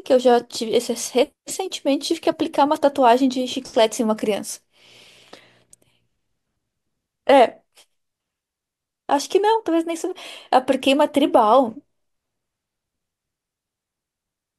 que eu já tive, esse- recentemente tive que aplicar uma tatuagem de chiclete em uma criança. É, acho que não, talvez nem sou. Apliquei uma tribal.